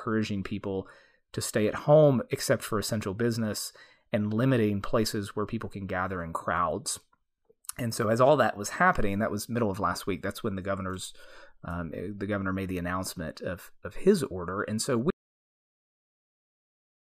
encouraging people to stay at home except for essential business and limiting places where people can gather in crowds. And so, as all that was happening, that was middle of last week. That's when the governor's um, eh, the governor made the announcement of of his order. And so we